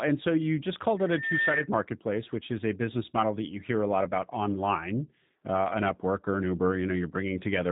And so you just called it a two sided marketplace, which is a business model that you hear a lot about online, uh, an Upwork or an Uber. You know, you're bringing together